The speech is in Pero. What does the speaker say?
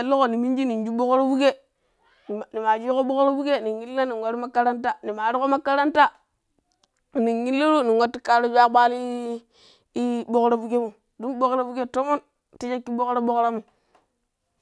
illu kho ni mingii nin chju bokara fukgee nimaa schiikgo boara fukgee illi na nin wa ruu makaranta ni maa warkho makaranta nin illiru nin wattu chju ya kpaali ii ɓokgra fukgeimo dun ɓokgra fukgee tomon, ta schakki bokgra bokgra, mo